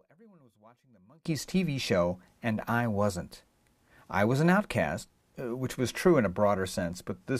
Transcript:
everyone was watching the Monkees TV show, and I wasn't. I was an outcast, uh, which was true in a broader sense, but this